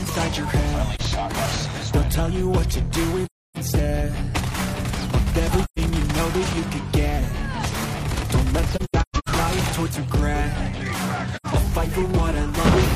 inside your head. They'll tell you what to do in instead. Of everything you know that you could get. Let them guide your life towards regret I'll fight for what I love with